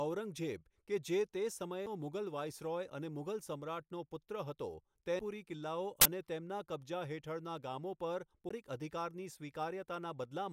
ઔરંગઝેબ, કે જે તે સમયે મુઘલ વાઇરસરોય અને મુઘલ સમ્રાટનો પુત્ર હતો, તેને બીજાપુરી કિલ્લાઓ અને તેમના કબજો હેઠળના ગામો પર ઔપચારિક અધિકારની સ્વીકાર્યતાના બદલામાં